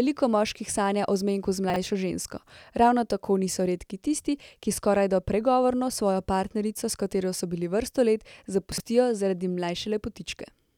Veliko moških sanja o zmenku z mlajšo žensko, ravno tako niso redki tisti, ki skorajda pregovorno svojo partnerico, s katero so bili vrsto let, zapustijo zaradi mlajše lepotičke.